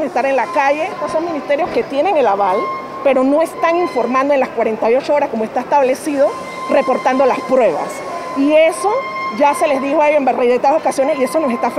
a estar en la calle. Estos son ministerios que tienen el aval, pero no están informando en las 48 horas como está establecido, reportando las pruebas. Y eso ya se les dijo a ellos en varias ocasiones y eso nos está